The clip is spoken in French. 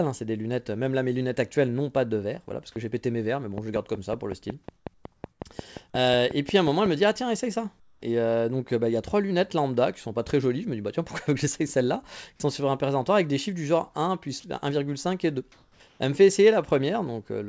Hein. C'est des lunettes. Même là, mes lunettes actuelles n'ont pas de verre, voilà, parce que j'ai pété mes verres, mais bon, je garde comme ça pour le style. et puis à un moment, elle me dit ah tiens, essaye ça. Et donc, bah, il y a trois lunettes lambda qui sont pas très jolies. Je me dis, bah tiens, pourquoi j'essaye celle-là Qui sont sur un présentoir avec des chiffres du genre 1, puis 1,5 et 2. Elle me fait essayer la première, donc le